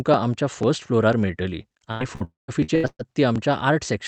तुमकां आमच्या फस्ट फ्लोरार मेळटली आनी फॉटोग्राफिचीं आसात तीं आमच्या आर्ट सॅक्शनांत